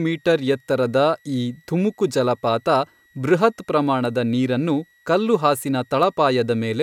metre ಎತ್ತರದ ಈ, ಧುಮುಕು, ಜಲಪಾತ ಬೃಹತ್ ಪ್ರಮಾಣದ ನೀರನ್ನು ಕಲ್ಲುಹಾಸಿನ ತಳಪಾಯದ ಮೇಲೆ